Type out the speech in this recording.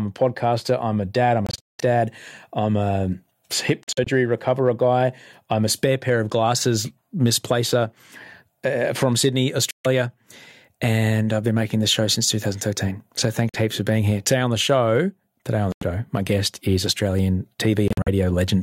a podcaster. I'm a dad. I'm a stepdad. I'm a hip surgery recoverer guy. I'm a spare pair of glasses misplacer uh, from Sydney, Australia. And I've been making this show since 2013. So thanks heaps for being here. Today on the show, today on the show, my guest is Australian TV and radio legend